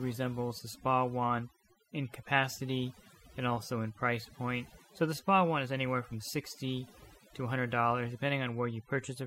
resembles the Spa Wand in capacity and also in price point. So the Spa Wand is anywhere from 60 to $100 depending on where you purchase it